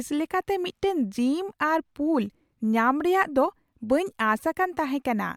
ᱞᱮᱠᱟᱛᱮ ᱢᱤᱫᱴᱟᱝ ᱡᱤᱢ ᱟᱨ ᱯᱩᱞ ᱧᱟᱢ ᱨᱮᱭᱟᱜ ᱫᱚ ᱵᱟᱹᱧ ᱟᱥ ᱟᱠᱟᱱ ᱛᱟᱦᱮᱸ ᱠᱟᱱᱟ ᱾